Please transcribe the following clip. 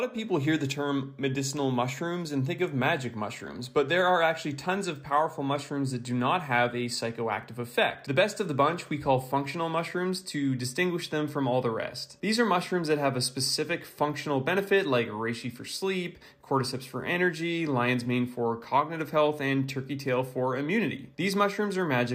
of people hear the term medicinal mushrooms and think of magic mushrooms, but there are actually tons of powerful mushrooms that do not have a psychoactive effect. The best of the bunch we call functional mushrooms to distinguish them from all the rest. These are mushrooms that have a specific functional benefit like reishi for sleep, cordyceps for energy, lion's mane for cognitive health, and turkey tail for immunity. These mushrooms are magic